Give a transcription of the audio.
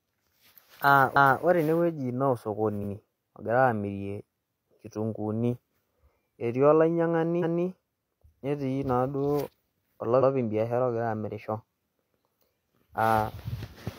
Aaah ore enewueji naa osokoni omirieki inkitunguuni. Etii olainyiangani netii naaduo olopeny biashara ogira amirisho. Aaah